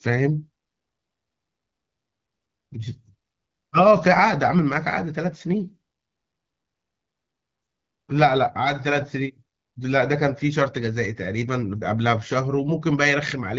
فاهم اه في عقد عامل معاك عقد ثلاث سنين لا لا قعد ثلاث سنين لا ده كان فيه شرط جزائي تقريبا قبلها بشهر وممكن بقى يرخم عليك